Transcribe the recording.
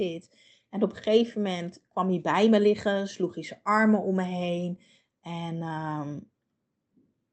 dit? En op een gegeven moment kwam hij bij me liggen, sloeg hij zijn armen om me heen. En ehm,